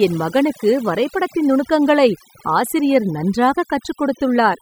என் மகனுக்கு வரைபடத்தின் நுணுக்கங்களை ஆசிரியர் நன்றாக கற்றுக் கொடுத்துள்ளார்